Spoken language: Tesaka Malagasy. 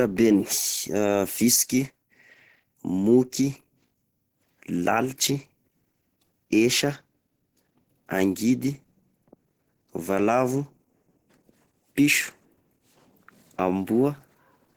gnazakabeny visiky, moky, lalitry, esa, angidy, valavo, piso, amboa,